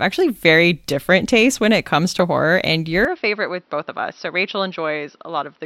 actually very different tastes when it comes to horror, and you're a favorite with both of us. So Rachel enjoys a lot of the